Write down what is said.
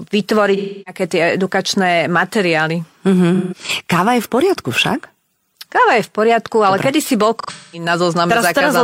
vytvoriť tie edukačné materiály. Mm-hmm. Káva je v poriadku však? Káva je v poriadku, ale kedy si bol kofeín na zozname teraz, teraz, lebo